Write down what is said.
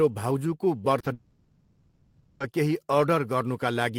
भाउजूको birthday केही order गर्नुका लागि